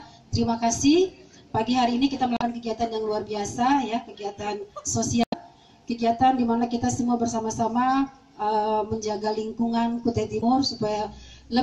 Terima kasih. Pagi hari ini kita melaksanakan kegiatan yang luar biasa ya, kegiatan sosial, kegiatan di mana kita semua bersama-sama Eh, menjaga lingkungan Kutai Timur supaya